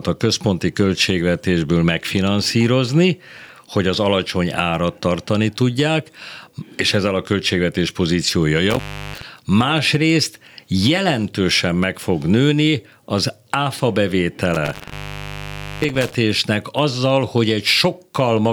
a központi költségvetésből megfinanszírozni, hogy az alacsony árat tartani tudják, és ezzel a költségvetés pozíciója Másrészt jelentősen meg fog nőni az áfa bevétele költségvetésnek azzal, hogy egy sokkal